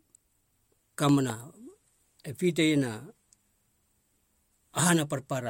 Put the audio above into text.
kamena, e piteiena han a parpara